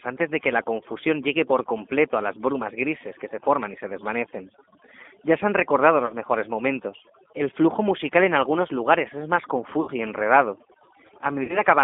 antes de que la confusión llegue por completo a las brumas grises que se forman y se desvanecen. Ya se han recordado los mejores momentos. El flujo musical en algunos lugares es más confuso y enredado. A medida que